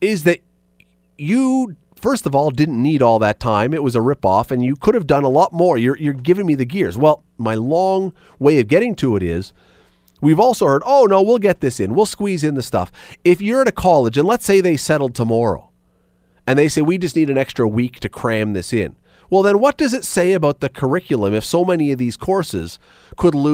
is that you first of all didn't need all that time. It was a ripoff, and you could have done a lot more. You're, you're giving me the gears. Well, my long way of getting to it is we've also heard, oh no, we'll get this in. We'll squeeze in the stuff. If you're at a college and let's say they settled tomorrow and they say we just need an extra week to cram this in. Well, then what does it say about the curriculum if so many of these courses could